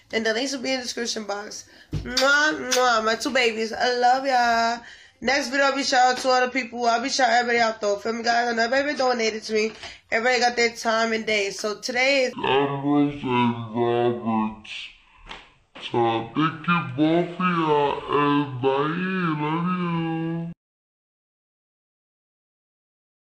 and the links will be in the description box. Mwah, mwah, my two babies. I love y'all. Next video, I'll be shout out to other people. I'll be shout everybody out, though. Feel me, guys? I know everybody donated to me. Everybody got their time and day. So today is Emerald and Robert's time. Thank you both of y'all, and bye. Love you.